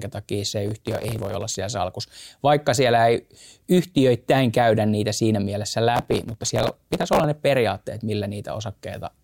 takia se yhtiö ei voi olla siellä salkussa. Vaikka siellä ei yhtiöittäin käydä niitä siinä mielessä läpi, mutta siellä pitäisi olla ne periaatteet, millä niitä osakkeita